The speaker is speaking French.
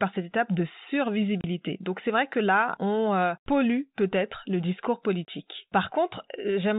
par cette étape de survisibilité. Donc c'est vrai que là on euh, pollue peut-être le discours politique. Par contre, euh,